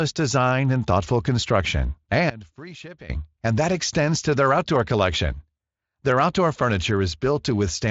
less design construction collection the right your furniture